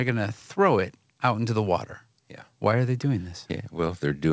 going to throw it out into the water. Yeah. Why are they doing this? Yeah. Well, they're doing